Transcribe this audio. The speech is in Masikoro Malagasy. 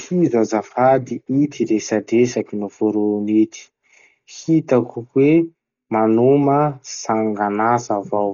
Tohizo azafady ity resadresaky noforony ity: Hitako hoe manoma sangan'asa vaovao